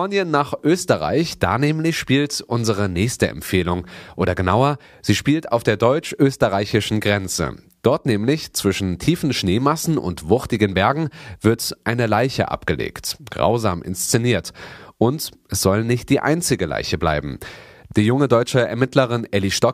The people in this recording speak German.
nach Österreich, da nämlich spielt unsere nächste Empfehlung. Oder genauer, sie spielt auf der deutsch-österreichischen Grenze. Dort nämlich zwischen tiefen Schneemassen und wuchtigen Bergen wird eine Leiche abgelegt, grausam inszeniert. Und es soll nicht die einzige Leiche bleiben. Die junge deutsche Ermittlerin Ellie Stocker